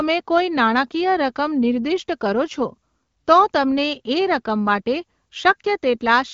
તમે કોઈ નાણાકીય રકમ નિર્દિષ્ટ કરો છો, તો તમને એ રકમ માટે શક્ય તેટલા